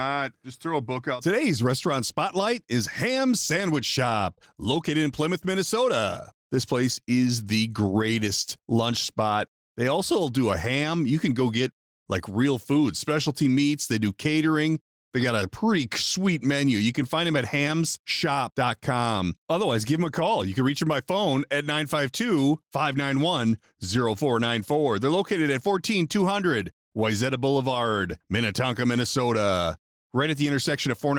not? Just throw a book out. Today's restaurant spotlight is Ham Sandwich Shop, located in Plymouth, Minnesota. This place is the greatest lunch spot. They also do a ham. You can go get like real food, specialty meats. They do catering. They got a pretty sweet menu. You can find them at hamsshop.com. Otherwise, give them a call. You can reach them by phone at 952 591 0494. They're located at 14200 Wayzata Boulevard, Minnetonka, Minnesota, right at the intersection of